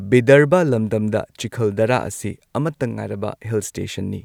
ꯕꯤꯗꯔꯚꯥ ꯂꯝꯗꯝꯗ, ꯆꯤꯈꯜꯗꯔꯥ ꯑꯁꯤ ꯑꯃꯠꯇ ꯉꯥꯏꯔꯕ ꯍꯤꯜ ꯁ꯭ꯇꯦꯁꯟꯅꯤ꯫